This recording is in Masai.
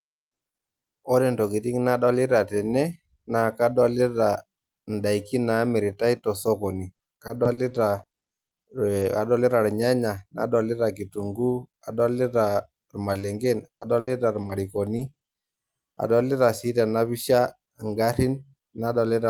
Ore ntokiting' nadolita tene naa kadolita indaikii naamiritai te sokoni. Kadolita ilnyanya, nadolita kitunguu, adolitaa ilmalengen, adolita ilmarikoni, adolita sii tena pisha ingarin nadolita